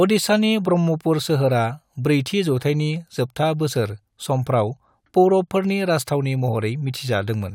ओडिशानि ब्रह्मपुर सोहोरआ ब्रैथि जौथाइनि जोबथा बोसोर समफ्राव पौरवफोरनि राजथावनि महरैबो मिथिजादोंमोन।